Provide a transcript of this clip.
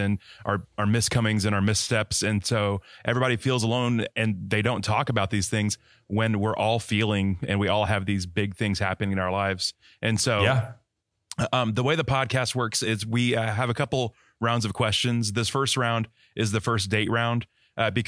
and our, our miscomings and our missteps. And so everybody feels alone and they don't talk about these things when we're all feeling and we all have these big things happening in our lives. And so yeah. um, the way the podcast works is we uh, have a couple rounds of questions. This first round is the first date round. Uh,